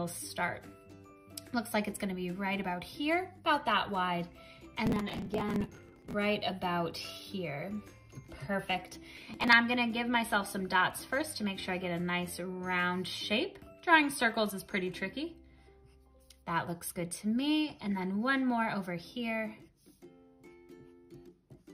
start. Looks like it's gonna be right about here, about that wide. And then again, right about here. Perfect. And I'm gonna give myself some dots first to make sure I get a nice round shape. Drawing circles is pretty tricky. That looks good to me. And then one more over here.